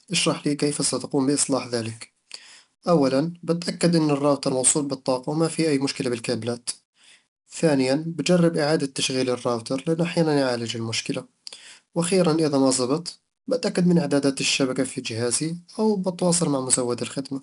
اشرح لي كيف ستقوم بإصلاح ذلك. أولاً، بتأكد من أنّ الراوتر موصول بالطاقة وما فيه أي مشكلة بالكابلات ثانياً، بجرب إعادة تشغيل الراوتر، لأن أحياناً يعالج المشكلة وأخيراً، إذا ما زبط، بتأكد من إعدادات الشبكة في جهازي أو بتواصل مع مزود الخدمة